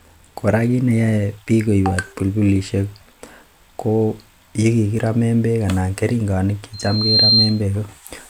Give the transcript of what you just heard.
Kora kit neyoe biik koibot bulbulisiek ko yekikiromen beek anan keringonik chetam keromen beek